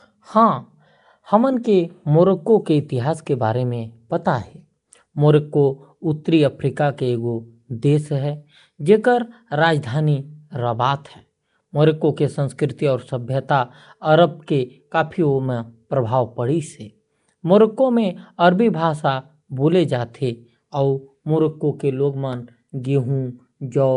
मोरक्को के इतिहास फोनीशियन मन ह लगभग एक हजार ईसा पूर्व अफ्रीका के ए कोना के खोज करिन अउ पाइन के तट ले दूर ये क्षेत्र वो लोगन के संग रहथे जेला वो बारबरोई मतलब "हमर लोगन नइ" कहत रिहिस, जेन बाद म बर्बर के नाम ले जाने गिस। ए बर्बर मन ह